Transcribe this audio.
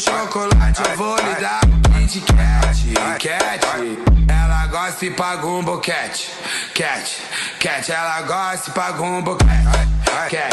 chocolate, eu vou lhe dar o Kit Kat. Cat. Ela gosta e paga um boquete. Cat, cat. Ela gosta e paga um boquete.